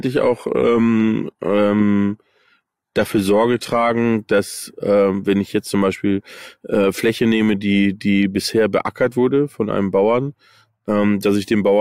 auch ähm, ähm, dafür Sorge tragen, dass ähm, wenn ich jetzt zum Beispiel äh, Fläche nehme, die, die bisher beackert wurde von einem Bauern, ähm, dass ich dem Bauern